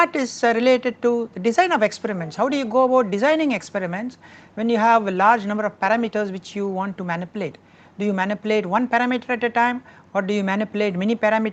part is uh, related to the design of experiments. How do you go about designing experiments when you have a large number of parameters which you want to manipulate? Do you manipulate one parameter at a time or do you manipulate many parameters